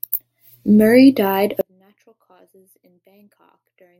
Murray died